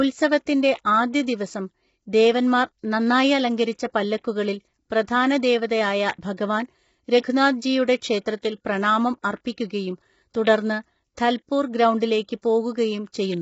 ഉത്സവത്തിന്റെ ആദ്യ ദിവസം, ദേവന്മാർ നന്നായി അലങ്കരിച്ച പല്ലക്കുകളിൽ പ്രധാന ദേവതയായ ഭഗവാൻ, രഘുനാഥ് ജിയുടെ ക്ഷേത്രത്തിൽ പ്രണാമം അർപ്പിക്കുകയും തുടർന്ന് ധൽപൂർ ഗ്രൗണ്ടിലേക്ക് പോകുകയും ചെയ്യുന്നു.